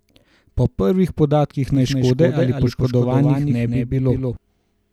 Po prvih podatkih naj škode ali poškodovanih ne bi bilo.